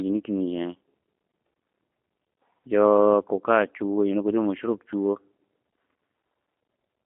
yîni kînniĩ yeĩ. Yoo kôkaa čûwo, yunu gudi mošurub čûwo,